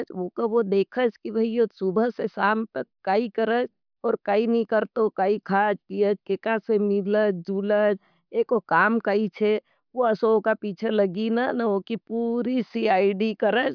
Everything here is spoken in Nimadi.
उका वो देखाज कि योद सुभा से साम तक काई करज, और काई नहीं करतो, काई खाज। पियज, केका से मिलज, जूलज, एको काम काई छे, वो अशो उका पीछे लगी ना और उकी पूरी सी आई डी करज।